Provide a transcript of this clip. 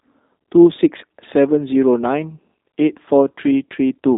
two six seven zero nine eight four three three two